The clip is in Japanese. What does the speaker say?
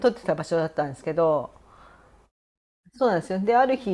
取ってた場所だったんですけど、そうなんですよ。で、ある日、